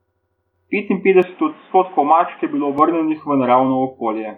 Petinpetdeset odstotkov mačk je bilo vrnjenih v naravno okolje.